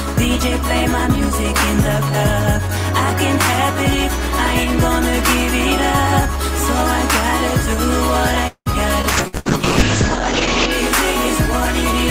DJ play my music in the club I can have it I ain't gonna give it up So I gotta do what I gotta do It is what it is, it is what it